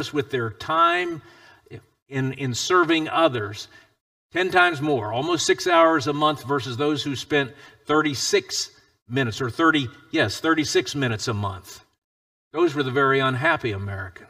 with their time in, in serving others, 10 times more, almost six hours a month versus those who spent 36 minutes or 30, yes, 36 minutes a month. Those were the very unhappy Americans.